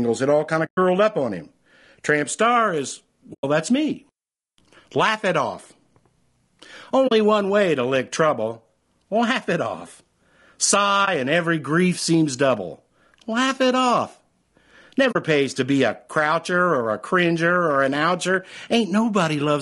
had all kind of curled up on him. Tramp Starr is, well, that's me. Laugh it off. Only one way to lick trouble. Laugh it off. Sigh, and every grief seems double. Laugh it off. Never pays to be a croucher or a cringer or an oucher. Ain't nobody loves